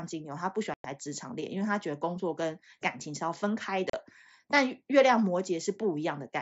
金牛，他不喜欢谈职场恋，因为他觉得工作跟感情是要分开的。但月亮摩羯是不一样的概